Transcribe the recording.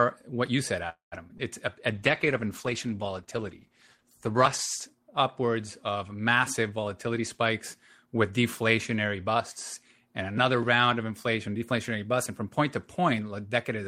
are what you said, Adam. It's a, a decade of inflation volatility, thrusts upwards of massive volatility spikes with deflationary busts, and another round of inflation, deflationary busts, and from point to point, like decade of the